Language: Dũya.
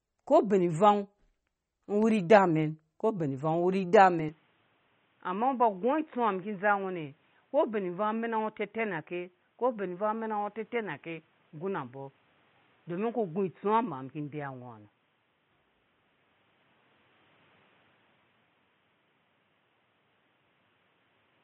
Ko bɛn vang ngɔ wurhi idaa amɛn ko bɛn ivang ngɔ wurhi idaa amɛn amma ngɔ ba gungɔ itsũwã miki dzaa ngɔmɛ ko bɛn ivang amɛnangɔ tɛtɛnake ko bɛn ivang amɛnangɔ tɛtɛnake ngguna mbɔ domin ngɔ ku gũ itsũwã mano mum ki deyiwa ngɔha nɔ.